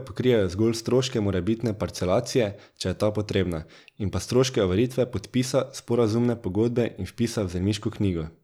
pokrijejo zgolj stroške morebitne parcelacije, če je ta potrebna, in pa stroške overitve podpisa sporazumne pogodbe in vpisa v zemljiško knjigo.